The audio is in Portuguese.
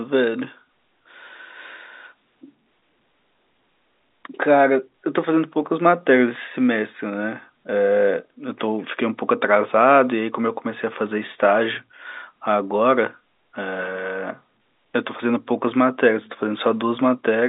velho. Cara, eu tô fazendo poucas matérias esse semestre, né? É, eu tô, fiquei um pouco atrasado, e aí, como eu comecei a fazer estágio agora, é, eu tô fazendo poucas matérias, eu tô fazendo só duas matérias